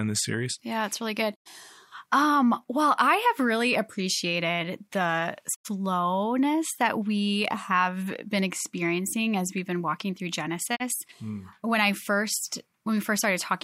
in this series? Yeah, it's really good. Um, well, I have really appreciated the slowness that we have been experiencing as we've been walking through Genesis. Mm. When I first when we first started talking